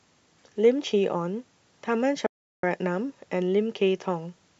Lim Chee Onn Tharman Shanmugaratnam and Lim Kay Tong